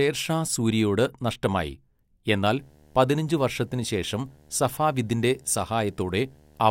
ഷേർഷാ സൂരിയോട് നഷ്ടമായി, എന്നാൽ പതിനഞ്ച് വർഷത്തിന് ശേഷം സഫാവിദിന്റെ സഹായത്തോടെ